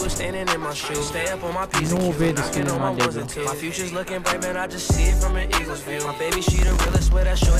was standing in my shoes. Stay up on my piece no of cute, knocking on my ones and twos. My future's looking bright, man, I just see it from an eagle's view. My baby, she the realest, where that shorty